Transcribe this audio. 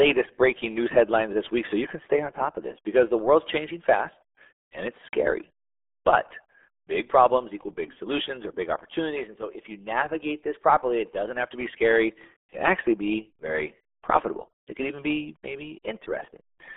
latest breaking news headlines this week, so you can stay on top of this because the world's changing fast and it's scary. But big problems equal big solutions or big opportunities. And so if you navigate this properly, it doesn't have to be scary. It can actually be very profitable. It could even be maybe interesting.